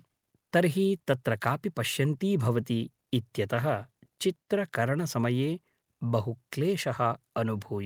तर्हि तत्र कापि पश्यन्ती भवति इत्यतः चित्रकरणसमये बहुक्लेशः अनुभूयते